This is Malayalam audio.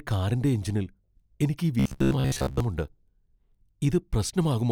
കാറിന്റെ എഞ്ചിനിൽ എനിക്ക് ഈ വിചിത്രമായ ശബ്ദമുണ്ട്. ഇത് പ്രശ്നമാകുമോ?